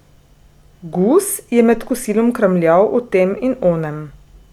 Gus je med kosilom kramljal o tem in onem.